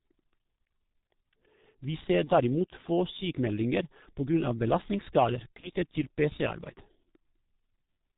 - Vi ser derimot få sykemeldinger på grunn av belastningsskader knyttet til PC-arbeid.